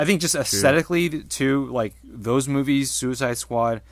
I think just aesthetically True. too, like those movies, Suicide Squad,